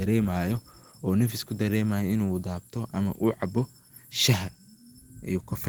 daremayo oo nafis kudaremayo inu tabto ama uu cabo shax iyo kafeyga.